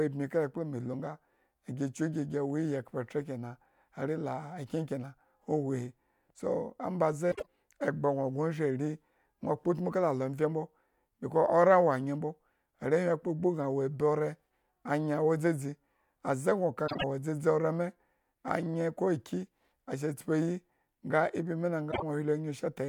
bmi ekpla melunga gi kyu gi, gi wo iyi ekhpetra kena hari laa akyen kena huhwi, so, ombaze egba gno gnoo eshri ari, nwo kpo utmu kala alo mvye mbo becouse ore awo anye mbo. Arewhi akpogbu ba ñaa wo dzadzi. Aze gno ka ñaa wo dzadzi. Aze gno ka ñaa wo dzadzi ore mii anye ko akyi asa tpuayi nga ibii mi lo. nga nwo hwi onyu sha ta